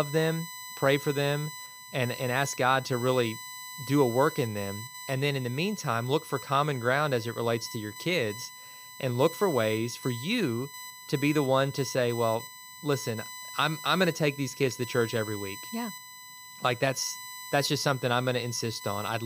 them, pray for them, and and ask God to really do a work in them. And then in the meantime, look for common ground as it relates to your kids and look for ways for you to be the one to say, well, listen, I'm I'm going to take these kids to church every week. Yeah. Like that's that's just something I'm going to insist on. I'd